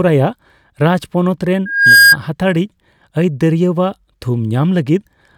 ᱟᱭᱟᱜ ᱨᱟᱡᱽ ᱯᱚᱱᱚᱛ ᱨᱮᱱ ᱢᱮᱱᱟᱜ ᱦᱟᱛᱟᱲᱤᱡ ᱟᱹᱭᱫᱟᱹᱨᱤᱭᱟᱹᱭᱟᱜ ᱛᱷᱩᱢ ᱧᱟᱢ ᱞᱟᱹᱜᱤᱫ